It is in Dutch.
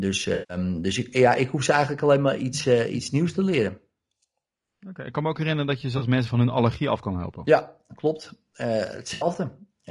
Dus, ehm, dus ik, ja, ik hoef ze eigenlijk alleen maar iets, iets nieuws te leren. Oké, Ik kan me ook herinneren dat je zelfs mensen van hun allergie af kan helpen. Ja, klopt. Eh, hetzelfde.